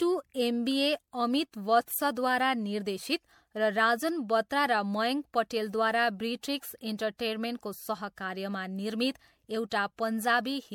MBA Amit वत्सद्वारा निर्देशित र राजन बत्रा र मयङ्क पटेलद्वारा ब्रिट्रिक्स एन्टरटेन्मेन्टको सहकार्यमा निर्मित एउटा पन्जाबी